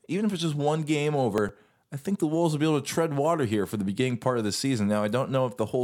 Even if it's just one game over, I think the Wolves will be able to tread water here for the beginning part of the season. Now, I don't know if the whole